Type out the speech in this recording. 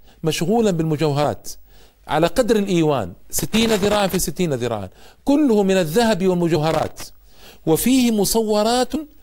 مشغولا بالمجوهرات على قدر الإيوان ستين ذراعا في ستين ذراعا كله من الذهب والمجوهرات وفيه مصورات